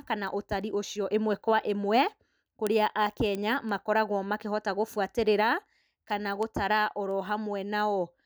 kana ũtari ũcio, ĩmwe kwa ĩmwe, kũrĩa a Kenya makoragwo makĩhota gũbwatĩrĩra, kana gũtara orohamwe nao,